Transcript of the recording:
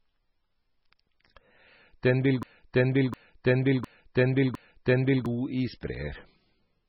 Den vil to isbreer.